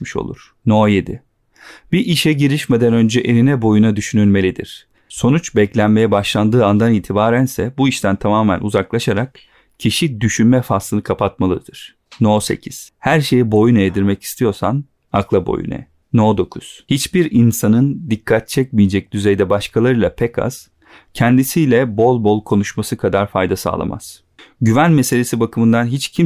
olur. No 7. Bir işe girişmeden önce enine boyuna düşünülmelidir. Sonuç beklenmeye başlandığı andan itibarense bu işten tamamen uzaklaşarak kişi düşünme faslını kapatmalıdır. No 8. Her şeyi boyun eğdirmek istiyorsan akla boyun eğ. No 9. Hiçbir insanın dikkat çekmeyecek düzeyde başkalarıyla pek az, kendisiyle bol bol konuşması kadar fayda sağlamaz. Güven meselesi bakımından hiç